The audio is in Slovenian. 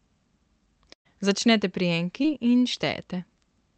Začnete pri enki in štejete.